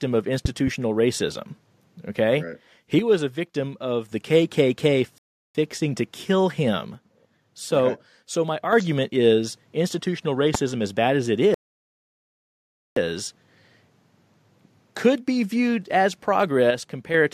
of institutional racism. Okay? Right. He was a victim of the KKK fixing to kill him. So right. so my argument is institutional racism as bad as it is could be viewed as progress comparative